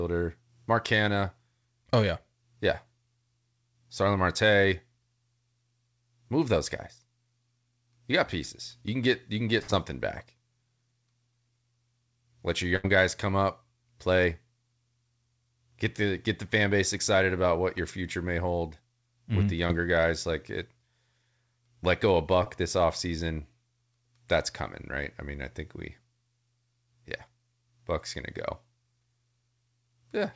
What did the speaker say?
fielder, Mark Oh yeah, yeah. Starling Marte. Move those guys. You got pieces. You can get you can get something back. Let your young guys come up, play. Get the get the fan base excited about what your future may hold mm-hmm. with the younger guys. Like it let go a buck this off season. That's coming, right? I mean, I think we Yeah. Buck's gonna go. Yeah.